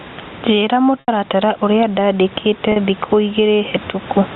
Njĩra mũtaratara ũrĩa ndandĩkĩte thikũ igĩrĩ hetũku.